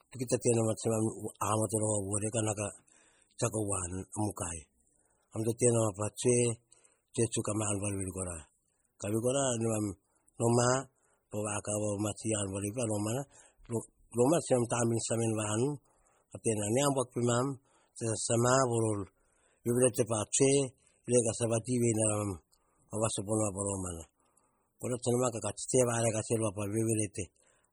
kita te na tse mam amoto vore ka nao ka tsiako voani, mukai. E mam to te noma tsoe tsuk a ma ar bbuar veri kora. Ka ve kora nemam noma pa vakav veri ama tsi ar buar veri kora. Ka ve kora namam noma, pa vakav ama tsi ar buar veri pa romana, tabin sasama en vanu veti koa ka vakar a mar tsiar veri ka noma. Romana tse mam tabin sasa en vanu, tena mia buak pema tsa sasama ka veverete patsoe rekasa vativi, nemam vavasopo ma. Koria tsa kats noma ka te varaer pa veverete